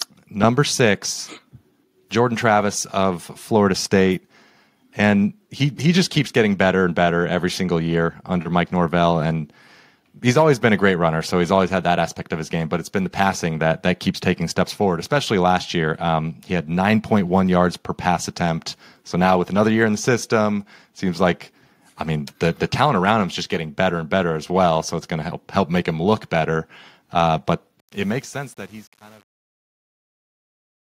number six, Jordan Travis of Florida State, and he he just keeps getting better and better every single year under Mike Norvell, and he's always been a great runner, so he's always had that aspect of his game. But it's been the passing that that keeps taking steps forward, especially last year. Um, he had 9.1 yards per pass attempt. So now with another year in the system, seems like. I mean, the, the talent around him is just getting better and better as well. So it's going to help help make him look better. Uh, but it makes sense that he's kind of I wouldn't even say a dark